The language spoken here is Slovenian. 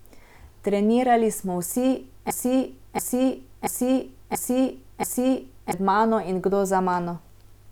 Trenirali smo vsi, pred mano in kdo za mano.